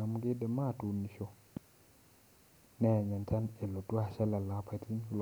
amu keidim atuunisho neany enchan elotu asha ilo lapatin